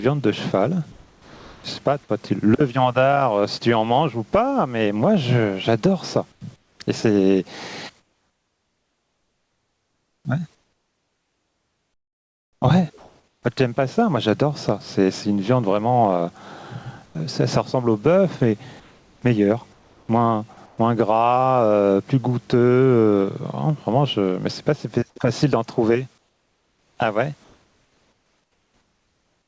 viande de cheval. Je sais pas, toi, tu le viandard, euh, si tu en manges ou pas, mais moi, je- j'adore ça. Et c'est... Ouais. Ouais. Toi, T'aimes pas ça? Moi, j'adore ça. C'est c'est une viande vraiment... euh, ça, ça ressemble au bœuf, mais meilleur. Moins, moins gras, euh, plus goûteux. euh, vraiment, je... Mais c'est pas si fa- facile d'en trouver. Ah ouais?